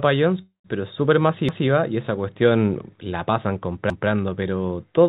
John's, pero es súper masiva y esa cuestión la pasan comprando, pero todo